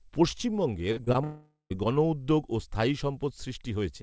পশ্চিমবঙ্গের গ্রামাঞ্চলে গণউদ্যোগ ও স্থায়ী সম্পদ সৃষ্টি হয়েছে